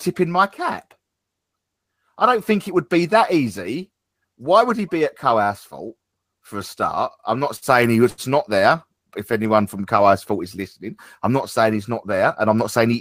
tip in my cap. I don't think it would be that easy. Why would he be at Coalhouse Fort for a start? I'm not saying he was not there. If anyone from Coalhouse Fort is listening, I'm not saying he's not there, and I'm not saying he